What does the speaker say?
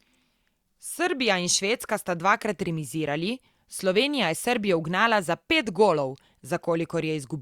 Srbija in Švedska sta dvakrat remizirali, Slovenija je Srbijo ugnala za pet golov, za kolikor je